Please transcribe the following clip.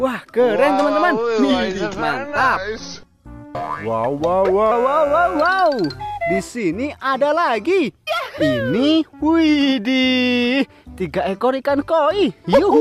Wah, keren teman-teman. Wow, mantap. Nice. Wow, wow, wow, wow, wow, wow. Di sini ada lagi. Ini, Widi. tiga ekor ikan koi.